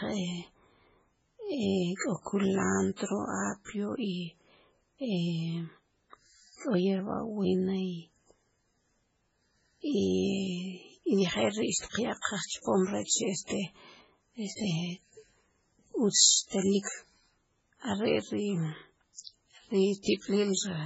k'o kulantro apio i k'o hierbanuena i nejel ri' xtqyaqaj chpom rech este este utz xtelik are' ri tib'lil